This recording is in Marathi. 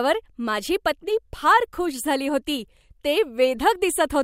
माझी पत्नी फार खुश झाली होती. ते वेधक दिसत